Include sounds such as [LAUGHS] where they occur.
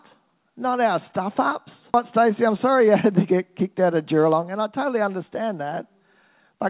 not our stuff ups. what, Stacey? I'm sorry you [LAUGHS] had to get kicked out of Juralong, and I totally understand that. But